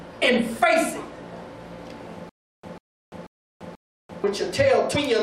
and face it with your tail between your